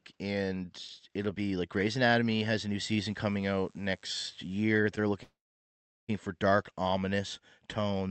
and it'll be like Grey's Anatomy has a new season coming out next year. They're looking for dark, ominous tones.